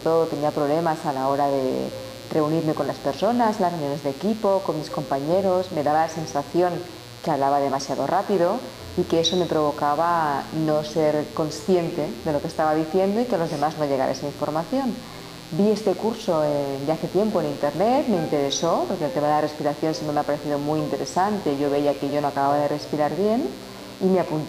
todo tenía problemas a la hora de reunirme con las personas, las reuniones de equipo, con mis compañeros, me daba la sensación que hablaba demasiado rápido y que eso me provocaba no ser consciente de lo que estaba diciendo y que a los demás no llegara esa información. Vi este curso eh, ya hace tiempo en internet, me interesó, porque el tema de la respiración siempre me ha parecido muy interesante. Yo veía que yo no acababa de respirar bien y me apunté.